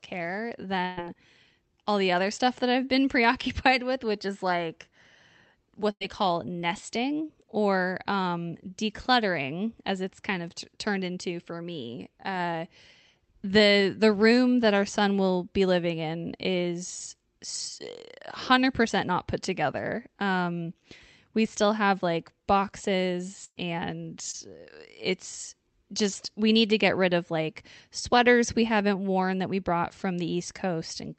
care than all the other stuff that I've been preoccupied with, which is like what they call nesting or um, decluttering, as it's kind of t- turned into for me. Uh, the the room that our son will be living in is 100% not put together. Um, we still have like boxes and it's just we need to get rid of like sweaters we haven't worn that we brought from the East Coast and